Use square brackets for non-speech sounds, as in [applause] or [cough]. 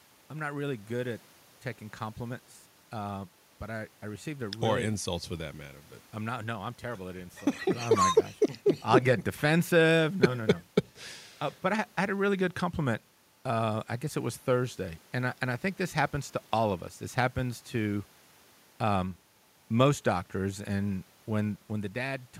I'm not really good at taking compliments. Um, but I, I received a really, or insults for that matter. But I'm not. No, I'm terrible at insults. oh my gosh, [laughs] I'll get defensive. No, no, no. Uh, but I, I, had a really good compliment. Uh, I guess it was Thursday, and I, and I think this happens to all of us. This happens to um, most doctors. And when when the dad